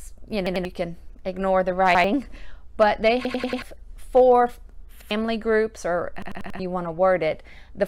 you know, you can ignore the writing, but they have four family groups or however you want to word it. The